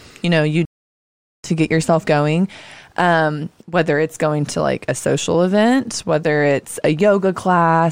you know you to get yourself going um, whether it's going to like a social event whether it's a yoga class